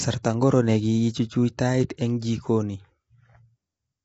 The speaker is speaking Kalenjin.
Kasarta ingiro nekichuch tait eng jikoni?